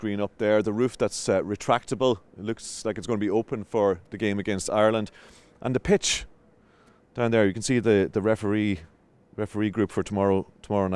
screen up there. The roof that's uh, retractable. It looks like it's going to be open for the game against Ireland. And the pitch down there, you can see the, the referee referee group for tomorrow tomorrow